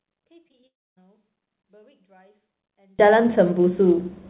K P Tunnel Berwick Drive and Jalan Tembusu